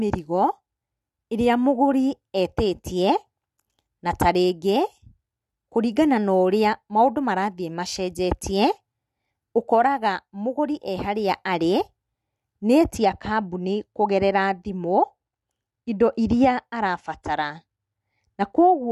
mĩrigo ĩrĩa mũgũri etĩtie na tarĩngĩ kũringana na ũrĩa maũndũ marathiĩ macenjetie ũkoraga mũgũri e harĩa arĩ nĩetia kamboni kũgerera thimũ indo iria arabatara. Na koguo